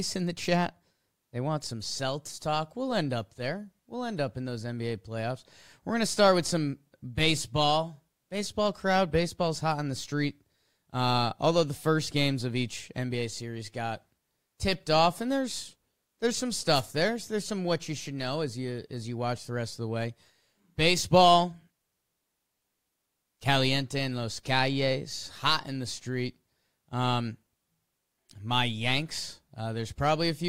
in the chat. They want some Celts talk. We'll end up there. We'll end up in those NBA playoffs. We're going to start with some baseball. Baseball crowd. Baseball's hot on the street. Uh, although the first games of each NBA series got tipped off, and there's there's some stuff there. There's some what you should know as you as you watch the rest of the way. Baseball, Caliente en los calles, hot in the street. Um, my Yanks. Uh, there's probably a few